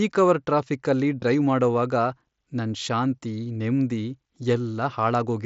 Peak hour ಟ್ರಾಫಿಕ್ಕಲ್ಲಿ drive ಮಾಡೋವಾಗ ನನ್ ಶಾಂತಿ, ನೆಮ್ದಿ ಎಲ್ಲ ಹಾಳಾಗೋಗಿರತ್ತೆ.